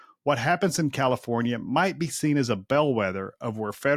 what happens in California might be seen as a bellwether of where federal